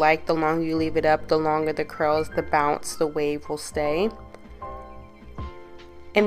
like. The longer you leave it up, the longer the curls, the bounce, the wave will stay. And